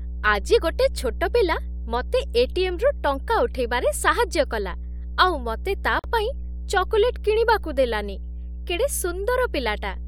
ଆଜି ଗୋଟେ ଛୋଟ ପିଲା ମତେ ଏ.ଟି.ଏମ୍. ରୁ ଟଙ୍କା ଉଠେଇବାରେ ସାହାଯ୍ୟ କଲା ଆଉ ମତେ ତା' ପାଇଁ ଚକୋଲେଟ୍ କିଣିବାକୁ ଦେଲାନି । କେଡ଼େ ସୁନ୍ଦର ପିଲାଟା!